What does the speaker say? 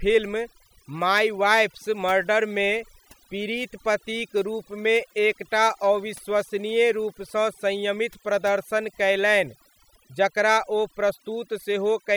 film my wife's मर्डरमे पीड़ित पतिक रूपमे एक टा अविश्वसनीय रूपसँ संयमित प्रदर्शन कयलनि, जकरा ओ प्रस्तुत सेहो